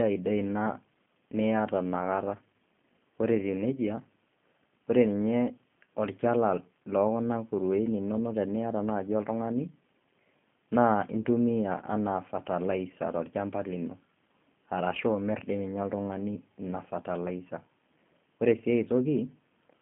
sidai ina niata ina kata, ore etiu neija ore ninye olchala lookuna kurueni inonok teniata oltung'ani naa intumia enaa fertiliser tolchamba lino arashu amirr ninye oltung'ani ina fertiliser ore sii ai toki